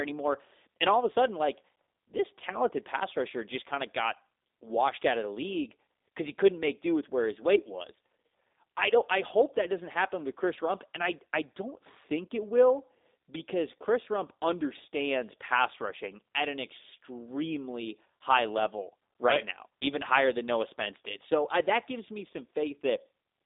anymore. And all of a sudden, like this talented pass rusher just kind of got washed out of the league because he couldn't make do with where his weight was. I don't I hope that doesn't happen with Chris Rumph and I I don't think it will because Chris Rumph understands pass rushing at an extremely high level right, right. now, even higher than Noah Spence did. So I, that gives me some faith that